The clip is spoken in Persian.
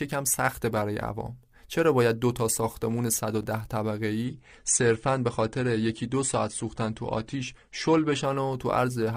یکم سخته برای عوام چرا باید دو تا ساختمون 110 طبقه ای صرفا به خاطر یکی دو ساعت سوختن تو آتیش شل بشن و تو عرض